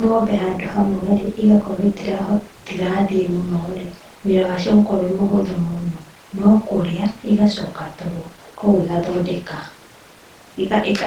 ng'ombe handũ hamwe-rĩ, igakorwo itirahota itirathiĩ mũno-rĩ, wĩra wacio ũgũkorwo wĩ mũhũtho mũno, no kũrĩa igacoka toro, kogwo igathondeka, ika, ika,